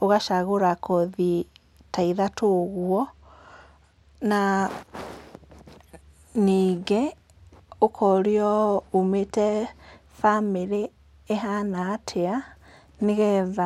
ũgacagũra kothi ta ithatũ ũguo, na ningĩ ũkorio, ũmĩte bamĩrĩ ĩhana atĩa, nĩgetha